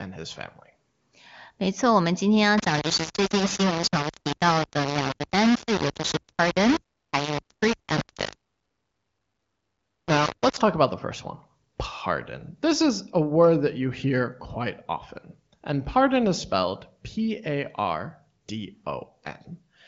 and his family. 没错，我们今天要讲就是最近新闻常提到的两个单字，也就是 pardon 还有 preemptive。Now let's talk about the first one, pardon. This is a word that you hear quite often. And pardon is spelled P A R D O N